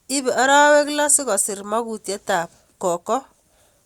Ipe arawek loo sikorur magotiet ab koko